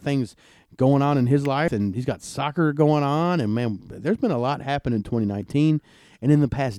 things going on in his life, and he's got soccer going on. And man, there's been a lot happen in 2019 and in the past